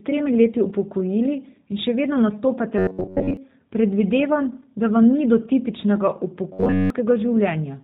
tremi leti upokojili in še vedno nastopate v Operi, predvidevam, da vam ni do tipičnega upokojenskega življenja.